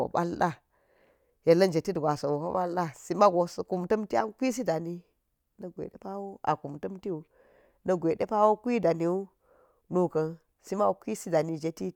ba̱a̱ da yallan si mago sa̱ kam tamti han kwisi da n iwi nagwe de pawo a kum tamtiwu nag we depawo kwi da ni wu nu ka̱n siman kwisi danii wina̱k gweɗe pawo a kum